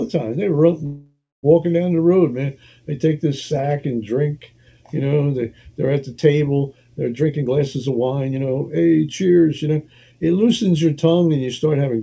the time. They're walking down the road, man. They take this sack and drink. You know, they, they're at the table. They're drinking glasses of wine. You know, hey, cheers. You know, it loosens your tongue and you start having